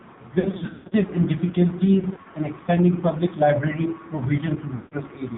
This resulted in difficulties in extending public library provision to rural